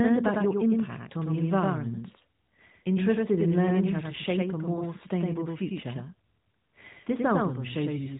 about your impact on the environment, interested in learning how to shape a more sustainable future? This album shows you